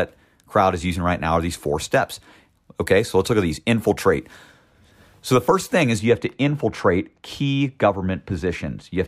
crowd is using right now, are these four steps. Okay, so let's look at these infiltrate. So the first thing is you have to infiltrate key government positions. You have